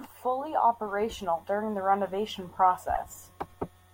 fully operational during the renovation process.